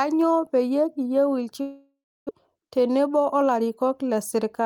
Kanyio peyie kiyieu ilchfui tenebo olarikok le sirkali?